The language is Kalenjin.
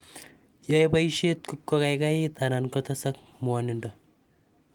Yae poaishet kokaikait ana kotesak mwanindo.